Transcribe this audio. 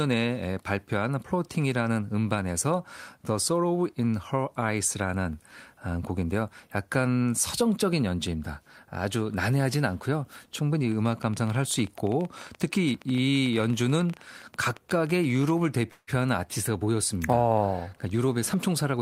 발표한 플로팅이라는 음반에서 The Sorrow in Her Eyes라는 아, 곡인데요. 약간 서정적인 연주입니다. 아주 난해하진 않고요. 충분히 음악 감상을 할 수 있고 특히 이 연주는 각각의 유럽을 대표하는 아티스트가 모였습니다. 어. 그러니까 유럽의 삼총사라고